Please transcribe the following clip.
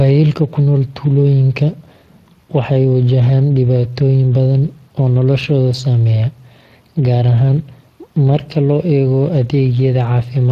Waayelka ku nool tuulooyinka waxay wajahaan dhibaatooyin badan oo noloshooda saameeya, gaar ahaan marka loo eego adeegyada caafimaad,